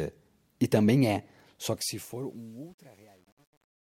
E também é. Só que se for um ultra realismo